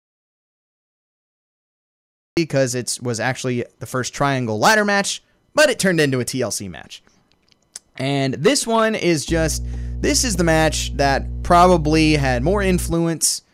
because it was actually the first triangle ladder match, but it turned into a TLC match. And this one is just this is the match that probably had more influence